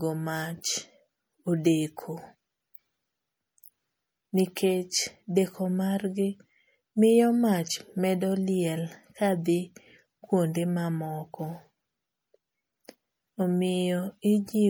mach odeko nikech deko margi miyo mach medo liel kadhi kuonde mamoko. Omiyo ijiwo